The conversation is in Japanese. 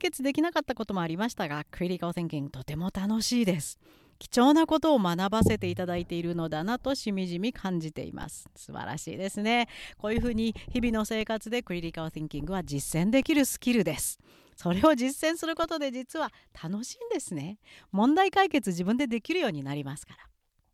決できなかったこともありましたが、クリティカル・センキングとても楽しいです。貴重なことを学ばせていただいているのだなとしみじみ感じています。素晴らしいですね。こういうふうに日々の生活でクリティカル・センキングは実践できるスキルです。それを実践することで実は楽しいんですね。問題解決自分でできるようになりますから。